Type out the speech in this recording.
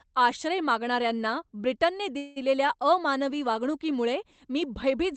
आश्रय मागणाऱ्यांना ब्रिटनने दिलेल्या अमानवी वागणुकीमुळे मी भयभीत